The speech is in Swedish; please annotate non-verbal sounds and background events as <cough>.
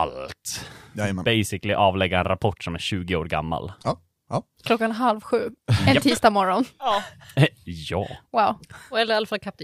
allt. Jajamän. Basically avlägga en rapport som är 20 år gammal. Ja. Ja. Klockan halv sju, <laughs> en tisdag morgon. <laughs> ja. <laughs> ja. Wow. Eller i alla fall Kapten